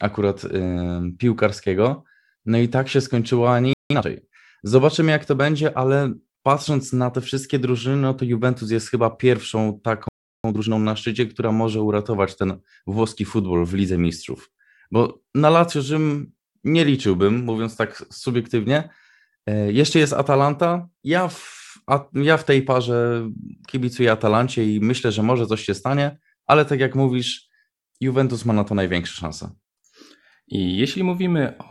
akurat y, piłkarskiego. No i tak się skończyło, a nie inaczej. Zobaczymy, jak to będzie, ale patrząc na te wszystkie drużyny, no to Juventus jest chyba pierwszą taką drużyną na szczycie, która może uratować ten włoski futbol w Lidze Mistrzów. Bo na Lazio Rzym nie liczyłbym, mówiąc tak subiektywnie. E, jeszcze jest Atalanta. Ja w, ja w tej parze kibicuję Atalancie i myślę, że może coś się stanie, ale tak jak mówisz, Juventus ma na to największe szanse. I jeśli mówimy